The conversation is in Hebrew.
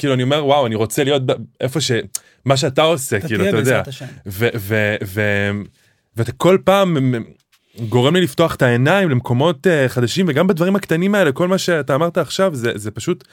כאילו אני אומר וואו אני רוצה להיות איפה שמה שאתה עושה אתה כאילו אתה יודע ו, ו, ו, ואתה כל פעם גורם לי לפתוח את העיניים למקומות uh, חדשים וגם בדברים הקטנים האלה כל מה שאתה אמרת עכשיו זה זה פשוט